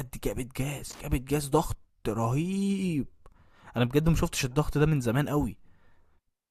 جابت جاز جابت جاز ضغط رهيب انا بجد ما شفتش الضغط ده من زمان قوي